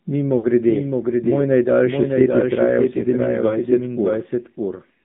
Mimogrede, moj najdaljši set je trajal sedemindvajset ur.